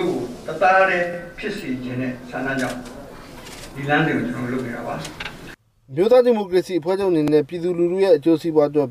ို့ကိုတသားတည်းဖြစ်စေခြင်းနဲ့ဆန္ဒကြောင့်ဒီလမ်းတွေကိုကျွန်တော်လုပ်နေတာပါမျိုးသားဒီမိုကရေစီအဖွဲ့ချုပ်အနေနဲ့ပြည်သူလူထုရဲ့အကျိုးစီးပွားအတွက်